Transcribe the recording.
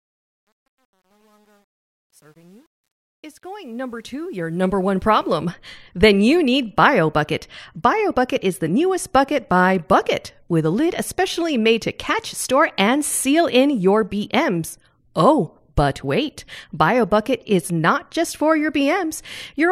week's leftovers are no longer serving you? Is going number two your number one problem? Then you need BioBucket. BioBucket is the newest bucket by Bucket with a lid especially made to catch, store, and seal in your BMs. Oh, but wait, BioBucket is not just for your BMs. Your